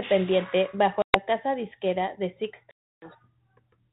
independiente, bajo casa disquera "The Sixth House".